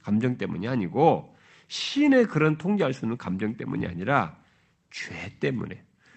감정 때문이 아니고 신의 그런 통제할 수 없는 감정 때문이 아니라 죄 때문에